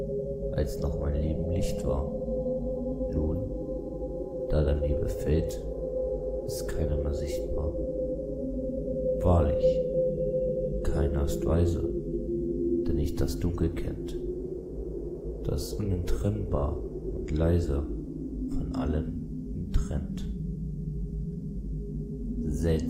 als noch mein Leben Licht war. Nun, da der Nebel fällt, ist keiner mehr sichtbar. Wahrlich, keiner ist weise, der nicht das Dunkel kennt das unentrennbar und leise von allem trennt. Seltsam,